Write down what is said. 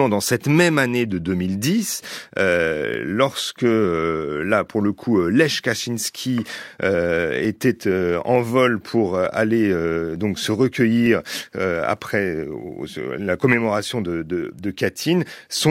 dans cette même année de 2010, lorsque là pour le coup Lech Kaczynski était en vol pour aller donc se recueillir après la commémoration de, de, de Katyn, son